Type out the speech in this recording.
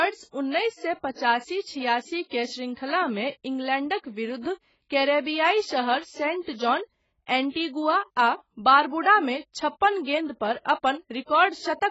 उन्नैस सए पचासी छियासी के शृंखलामे इंग्लैंडक विरुद्ध कैरेबियाई शहर सेण्ट जॉन, एन्टीगुआ आ बारबुडा मे छप्पन गेन्दपर अपन रिकॉर्ड शतक